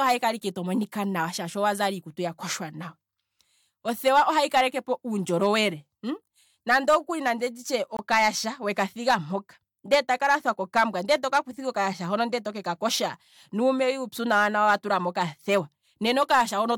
ohayi kala ike to monika nawa shaashi owazala iikutu ya koshwa nawa, othewa ohahi kaleke po uundjolowele, nande okuli okayasha weka thiga mpoka ndeletaka lathwa kokambwa, ndele toka kutha ike okayasha hoka ndele tokeka kosha nuumeya uupyu nawa nawa watulamo okathewa, nena okayasha hoka